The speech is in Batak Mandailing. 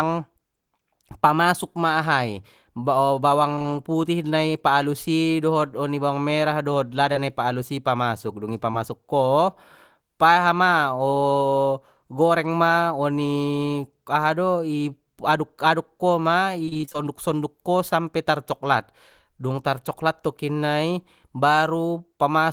pamasuk ma aha i o bawang putih na i paalus i dohot bawang merah dohot lada na i pa alus i ipa masuk dung i pa masuk ko pa aha ma o goreng ma oni ahado i aduk aduk koma i sonduk sonduk ko sampe tarcoklat dung tar coklat tokinnai baru pamasuk